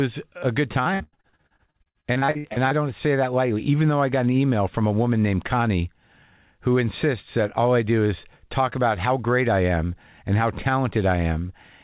was a good time. And I and I don't say that lightly. Even though I got an email from a woman named Connie, who insists that all I do is talk about how great I am and how talented I am,